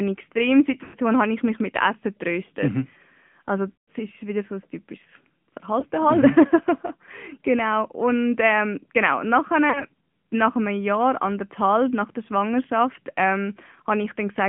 Extremsituation, habe ich mich mit Essen getröstet. Mhm. Also das ist wieder so ein typisches Verhalten halt. Mhm. genau. Und ähm, genau, nach, einer, nach einem Jahr, anderthalb, nach der Schwangerschaft, ähm, habe ich dann gesagt,